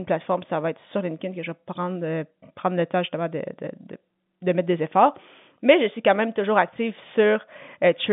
plateforme, ça va être sur LinkedIn que je vais prendre, euh, le temps justement de, de mettre des efforts. Mais je suis quand même toujours active sur euh,